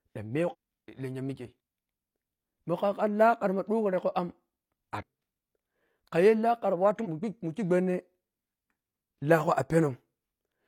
dhan meh khapolennya mikhe ma kha-hkaleg khala ma shugure gho am a khanyheleh khara mikhe gbwannhe lahgho apenim